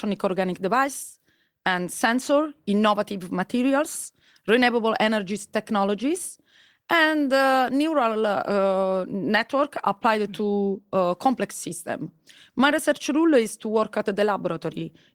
organic device and sensor, innovative materials, renewable energies technologies, and uh, neural uh, network applied to a uh, complex system. My research rule is to work at the laboratory